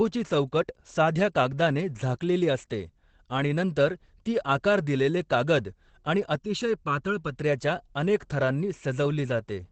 चौकट साध्या कागदाने झाकलेली असते आणि नंतर ती आकार दिलेले कागद आणि अतिशय पातळ पत्र्याच्या अनेक थरांनी सजवली जाते.